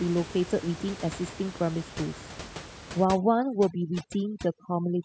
be located waiting existing primary schools while one will be waiting the community